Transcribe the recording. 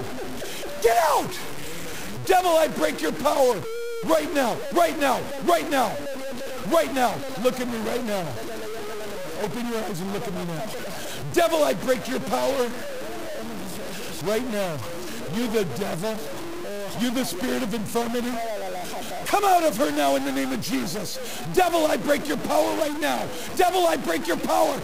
Get out. Devil, I break your power right now. Right now. Right now. Right now. Look at me right now. Open your eyes and look at me now. Devil, I break your power right now. You the devil. You, the spirit of infirmity, oh, come out of her now in the name of Jesus. Devil, I break your power right now. Devil, I break your power.